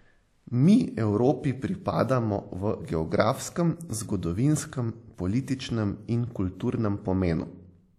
Mi Evropi pripadamo v geografskem, zgodovinskem, političnem in kulturnem pomenu.